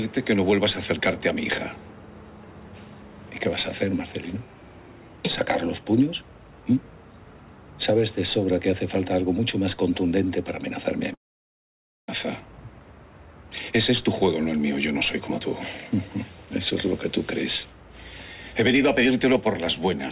pedirte que no vuelvas a acercarte a mi hija. ¿Y qué vas a hacer, Marcelino? sacar los puños? Sabes de sobra que hace falta algo mucho más contundente para amenazarme a amenaza. Ese es tu juego, no el mío. Yo no soy como tú. Eso es lo que tú crees. He venido a pedírtelo por las buenas,